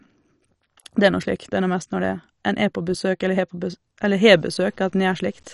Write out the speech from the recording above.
Det er nå slik, det er nå mest når det er en er på besøk eller har på bes eller har besøk at en gjør slikt.